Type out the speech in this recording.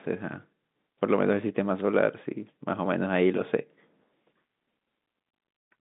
ajá. Por lo menos el sistema solar, sí. Más o menos ahí lo sé.